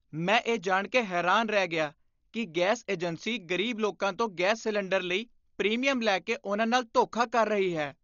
ਮੈਂ ਇਹ ਜਾਣ ਕੇ ਹੈਰਾਨ ਰਹਿ ਗਿਆ ਕਿ ਗੈਸ ਏਜੰਸੀ ਗ਼ਰੀਬ ਲੋਕਾਂ ਤੋਂ ਗੈਸ ਸਿਲੰਡਰ ਲਈ ਪ੍ਰੀਮੀਅਮ ਲੈ ਕੇ ਉਨ੍ਹਾਂ ਨਾਲ ਧੋਖਾ ਕਰ ਰਹੀ ਹੈ।